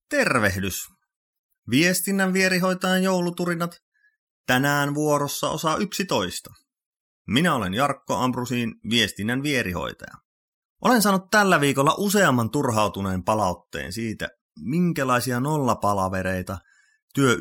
Tervehdys! Viestinnän vierihoitajan jouluturinat. Tänään vuorossa osa 11. Minä olen Jarkko Ambrusin viestinnän vierihoitaja. Olen saanut tällä viikolla useamman turhautuneen palautteen siitä, minkälaisia nollapalavereita